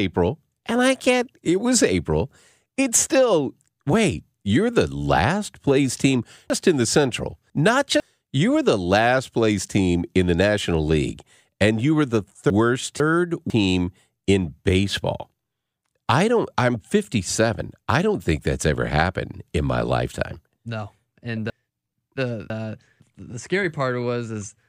April, and I can't, it was April. It's still wait. You're the last place team, not just in the Central. You were the last place team in the National League, and you were the third worst team in baseball. I don't. I'm 57. I don't think that's ever happened in my lifetime. No, and uh, the the scary part was is